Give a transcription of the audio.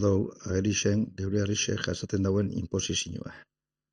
dugu agerian geure herriak jasaten duen inposizioa.